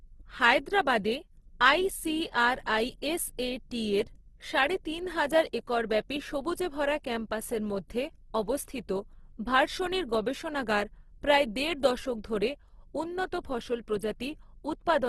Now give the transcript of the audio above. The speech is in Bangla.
হায়দরাবাদে আই.সি.আর.আই.এস.এ.টির সাড়ে তিন হাজার একর ব্যাপী সবুজে ভরা ক্যাম্পাসের মধ্যে অবস্থিত ভার্শনির গবেষণাগার প্রায় দেড় দশক ধরে উন্নত ফসল প্রজাতি উৎপাদনের